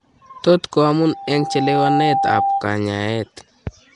Tot ko amun eng' chelewanet ab kanyaeet